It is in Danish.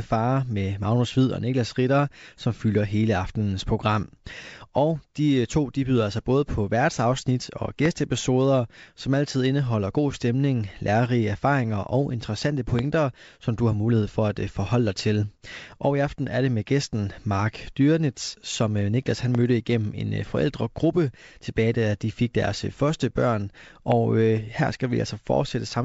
Far med Magnus Hvid og Niklas Ritter, som fylder hele aftenens program. Og de øh, to de byder altså både på værtsafsnit og gæsteepisoder, som altid indeholder god stemning, lærerige erfaringer og interessante pointer, som du har mulighed for at øh, forholde dig til. Og i aften er det med gæsten Mark Dyrnitz, som øh, Niklas han mødte igennem en forældre mindre gruppe, tilbage da de fik deres øh, første børn. Og øh, her skal vi altså fortsætte